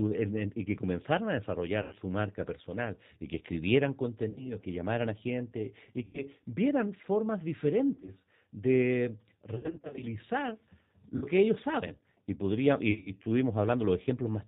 y que comenzaran a desarrollar su marca personal, y que escribieran contenidos, que llamaran a gente, y que vieran formas diferentes de rentabilizar lo que ellos saben. Y, podría, y, estuvimos hablando los ejemplos más